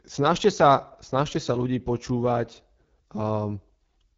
snažte sa, snažte sa ľudí počúvať um,